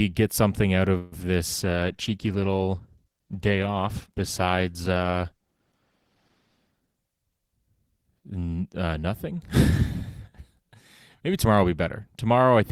get something out of this uh, cheeky little day off besides. Uh, uh, nothing. maybe tomorrow will be better. Tomorrow, I